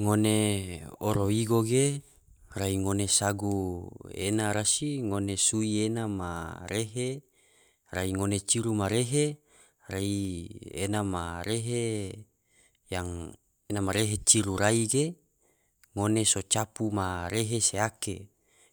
Ngone oro igo ge rai ngone sago ena rasi, ngone sui ena ma rehe, rai ngome ciru ma rehe, rai ena ma rehe ciru rai ge ngone so capu ma rehe se ake,